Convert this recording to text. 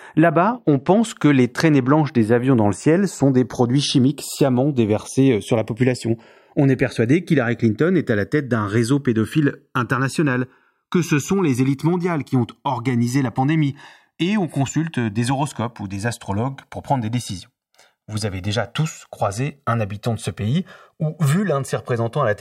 Là-bas, on pense que les traînées blanches des avions dans le ciel sont des produits chimiques sciemment déversés euh, sur la population. On est persuadé qu'Hillary Clinton est à la tête d'un réseau pédophile international, que ce sont les élites mondiales qui ont organisé la pandémie, et on consulte des horoscopes ou des astrologues pour prendre des décisions. Vous avez déjà tous croisé un habitant de ce pays ou vu l'un de ses représentants à la